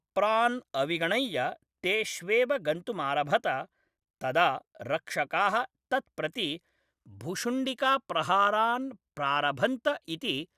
वप्रान् अविगणय्य तेष्वेव गन्तुमारभत तदा रक्षकाः तत् प्रति भुशुण्डिकाप्रहारान् प्रारभन्त इति